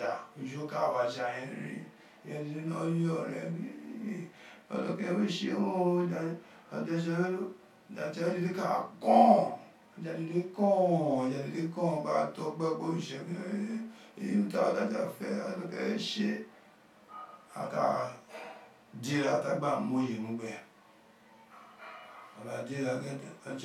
ja ujo ka wa ja erin ireye dede nọ yọ ren e olokeren we tse wun o, ode aja we ode aja we dede ka kon aja dede kọn aja dede kon gba dokpe gbori tse eyi urun ti alaja fe olokeren we tse wun o, ode aja we ode aja we dede ka kon aja dede kọn aja dede kọn gba dokpe gbori tse e eyi urun ti alaja fe olokeren we tse a ka ra da ira ta gba fe mu ofe we mu gbe a gba dira ójó